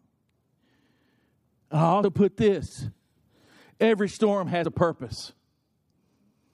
I also put this every storm has a purpose.